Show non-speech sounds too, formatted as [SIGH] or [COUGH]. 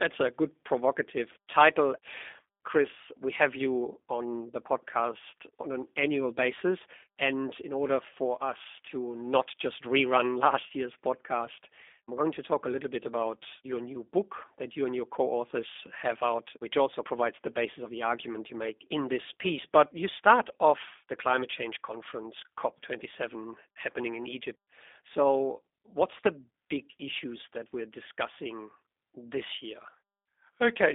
That's a good provocative title. Chris, we have you on the podcast on an annual basis. And in order for us to not just rerun [LAUGHS] last year's podcast, we're going to talk a little bit about your new book that you and your co authors have out, which also provides the basis of the argument you make in this piece. But you start off the climate change conference, COP27, happening in Egypt. So, what's the big issues that we're discussing this year? Okay,